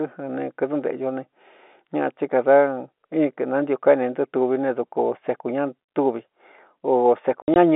an ne kɨ̄dɨ́ntēꞌ ñú ne ñaꞌa tí kāda nantio k éne ntɨɨ tuvi ne duko sekū ña túvi o sēkūn ñá